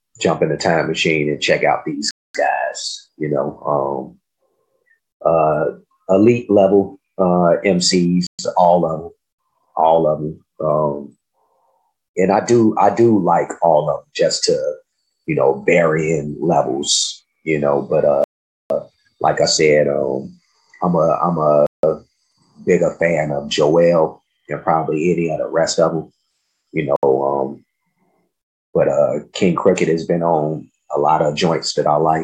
jump in the time machine, and check out these guys. You know, um, uh, elite level uh, MCs, all of them, all of them. Um, and I do, I do like all of them, just to you know, varying levels. You know, but uh, like I said, um I'm a I'm a bigger fan of Joel and probably any of the rest of them. You know, um, but uh, King Crooked has been on a lot of joints that I like.